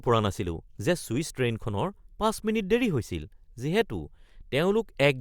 পৰা নাছিলো যে চুইছ ট্ৰে'নখনৰ ৫ মিনিট দেৰি হৈছিল, যিহেতু তেওঁলোক